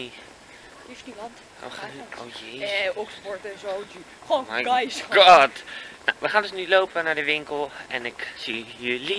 Disneyland. Oh, gaan, oh jezus. Eh, Oxford en zo. Oh gewoon guys. God. Nou, we gaan dus nu lopen naar de winkel en ik zie jullie